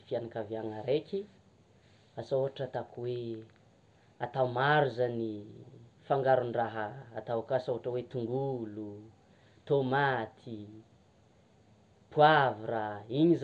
fianakaviana araiky asa ohatra ataoko hoe atao maro zany fangaron'ny raha atao akà asa ohatra ataoko hoe tongolo, tomaty, poivre, iny